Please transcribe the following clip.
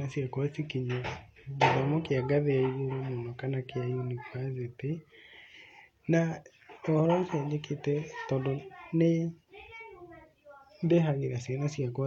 ciakwa cikinye gĩthomo kĩa ngathĩ ya igũrũ mũno kana kĩa yunibacĩtĩ na ũhoro ũcio njĩkĩte tonũ nĩ ndĩhagĩra ciana ciakwa